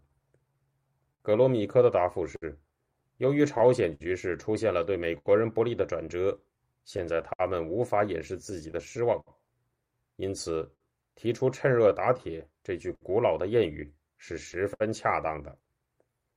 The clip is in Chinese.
？”格罗米科的答复是：“由于朝鲜局势出现了对美国人不利的转折，现在他们无法掩饰自己的失望，因此提出‘趁热打铁’这句古老的谚语是十分恰当的。